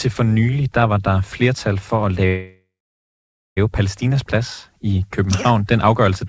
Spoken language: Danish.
for nylig, der var der flertal for at lave Palæstinas plads i København. Den afgørelse,